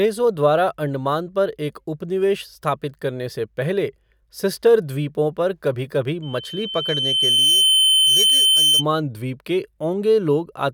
अंग्रेजों द्वारा अंडमान पर एक उपनिवेश स्थापित करने से पहले, सिस्टर द्वीपों पर कभी कभी मछली पकड़ने के लिए लिटिल अंडमान द्वीप के ओन्गे लोग